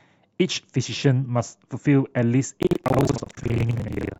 each physician must fulfil at least eight hours of training a year